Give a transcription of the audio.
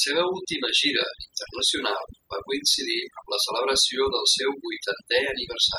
seva última gira internacional va coincidir amb la celebració del seu vuitantè aniversari.